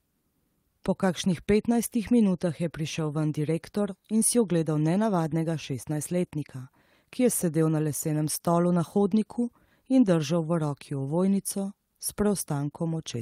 Po kakšnih petnajstih minutah je prišel ven direktor in si ogledal nenavadnega šestnajstletnika, ki je sedel na lesenem stolu na hodniku in držal v roki ovojnico s preostankom